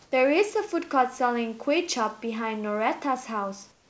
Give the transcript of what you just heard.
there is a food court selling Kway Chap behind Noreta's house